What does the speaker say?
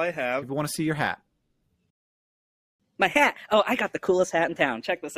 I have. If you want to see your hat, my hat. Oh, I got the coolest hat in town. Check this